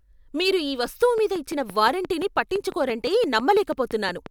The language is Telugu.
మీరు ఈ వస్తువు మీద ఇచ్చిన వారంటీని పట్టించుకోరంటే నమ్మలేకపోతున్నాను.